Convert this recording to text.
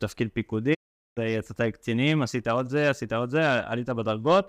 תפקיד פיקודי, זה יצאת לקצינים, עשית עוד זה, עשית עוד זה, עלית בדרגות,